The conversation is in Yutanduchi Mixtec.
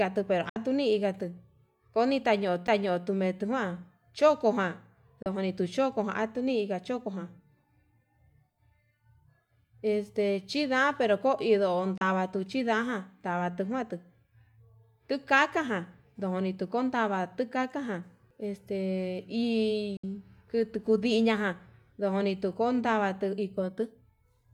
pero atuni ikatuu koni tañoto kuentu ján, chokoján nduku inko chokoján atuu ni inka cokoján este chinda'a pero ko'o indonto ndavatu chindaján ndavatu njual, ukaka ján ndonito kontava ndukajan este hi kutu kudiña dojoni kundavatu ikotu.